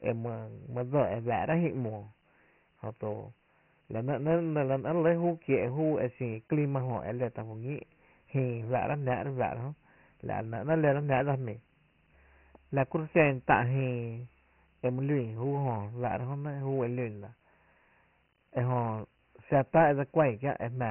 E my dsó e fáá’rá’ jïï ´moo la nɇ nɇɇ’ re lɇ júu kie’ e xin clima jö e lótá’ juñíi’ jïï fáá’ra jnáá’ la nɇ nɇɇ’ loráá’ jnáá’ dsa jmíi la kjuro’ xen tá’ jïI e my lún júu jö e jö xa tá e dse kuɇn kiä’ e jmⱥⱥ